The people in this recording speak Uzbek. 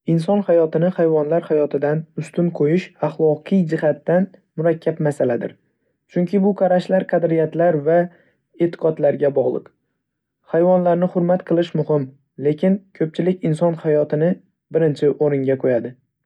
Inson hayotini hayvonlar hayotidan ustun qo‘yish axloqiy jihatdan murakkab masaladir, chunki bu qarashlar qadriyatlar va e'tiqodlarga bog‘liq. Hayvonlarni hurmat qilish muhim, lekin ko‘pchilik inson hayotini birinchi o‘ringa qo‘yadi.